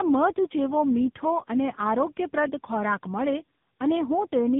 મધ જેવો મીઠો અને આરોગ્યપ્રદ ખોરાક મળે અને હું તેની